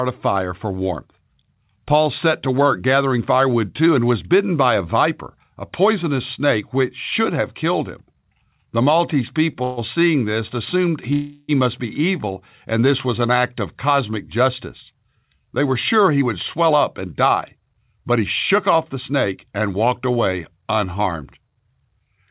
a fire for warmth. Paul set to work gathering firewood too and was bitten by a viper, a poisonous snake which should have killed him. The Maltese people, seeing this, assumed he must be evil, and this was an act of cosmic justice. They were sure he would swell up and die, but he shook off the snake and walked away unharmed.